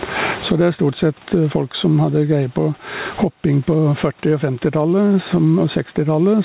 Så det er stort sett folk som hadde greie på hopping på førti- og femtitallet som og sekstitallet,